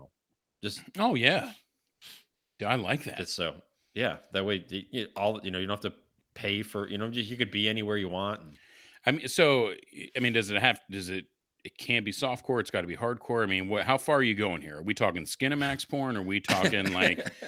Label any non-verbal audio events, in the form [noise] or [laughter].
Just oh yeah, I like that. So yeah, that way all you know you don't have to pay for you know you could be anywhere you want. And, I mean, so I mean, does it have? Does it? It can't be soft core. It's got to be hardcore. I mean, what? How far are you going here? Are we talking Skinamax porn? Are we talking like? [laughs]